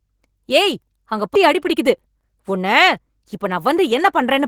ஏய் அங்க அடி பிடிக்குது உன்னை இப்ப நான் வந்து என்ன பண்றேன்னு